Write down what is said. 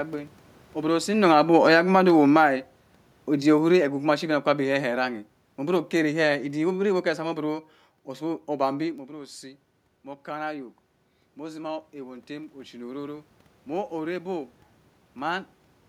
oybin oboro sim namo oyagbin nwa wamme ofehere obinokpabi bebe aranghe oboro keriheh edik kuboro keh esama boro otogha obambe otogha usi muh okana ayok mutima ewon etem ocheno ororo moh orowo mann